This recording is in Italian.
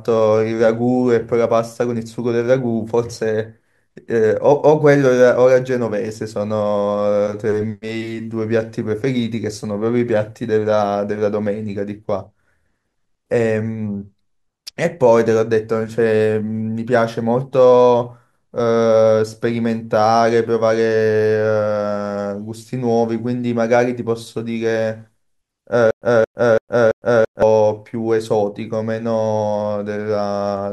fatto il ragù e poi la pasta con il sugo del ragù, forse eh, o, o quello o la o la genovese sono eh, tra i miei due piatti preferiti che sono proprio i piatti della, della domenica di qua. Ehm, E, poi te l'ho detto, cioè, mi piace molto eh, sperimentare, provare eh, gusti nuovi, quindi magari ti posso dire eh, po' più esotico, meno della,